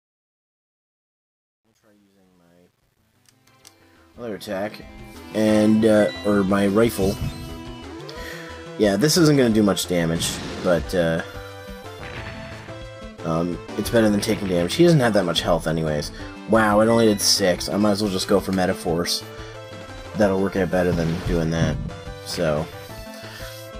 Um, I'm going to try using my other attack, and, uh, or my rifle. Yeah, this isn't going to do much damage, but, uh, um, it's better than taking damage. He doesn't have that much health anyways. Wow, it only did six. I might as well just go for Medaforce. That'll work out better than doing that. So...